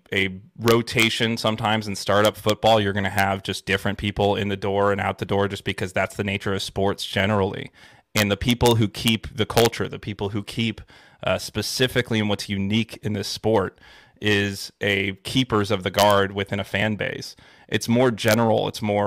a rotation sometimes in startup football. You're going to have just different people in the door and out the door, just because that's the nature of sports generally. And the people who keep the culture, the people who keep uh, specifically in what's unique in this sport is a keepers of the guard within a fan base. It's more general, it's more